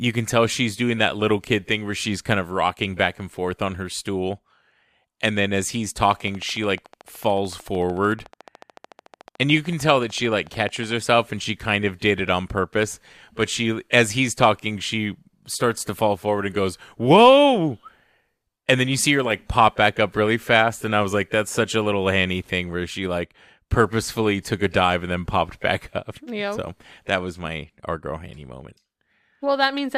you can tell she's doing that little kid thing where she's kind of rocking back and forth on her stool. And then as he's talking, she like falls forward. And you can tell that she like catches herself and she kind of did it on purpose. But she, as he's talking, she starts to fall forward and goes, Whoa! And then you see her like pop back up really fast. And I was like, That's such a little handy thing where she like purposefully took a dive and then popped back up. Yep. So that was my our girl handy moment. Well, that means that